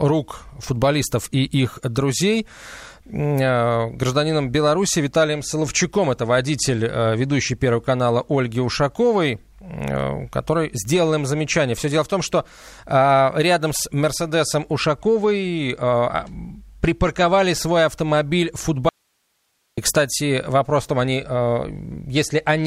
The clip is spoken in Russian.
рук футболистов и их друзей гражданином Беларуси Виталием Соловчаком. Это водитель, э, ведущий Первого канала Ольги Ушаковой э, который сделал им замечание. Все дело в том, что э, рядом с Мерседесом Ушаковой э, припарковали свой автомобиль футболисты. И, кстати, вопрос в том, они, э, если они